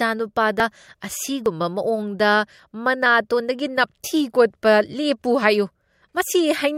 ꯅꯆꯥꯅꯨꯄꯥꯗ ꯑꯁꯤꯒꯨꯝꯕ ꯃꯑꯣꯡꯗ ꯃꯅꯥꯇꯣꯟꯗꯒꯤ ꯅꯞꯊꯤ ꯀꯣꯠꯄ ꯂꯦꯞꯄꯨ ꯍꯥꯏꯌꯨ꯫ ꯃꯁꯤ